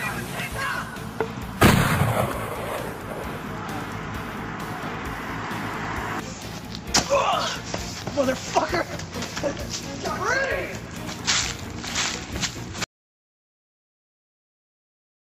motherfucker!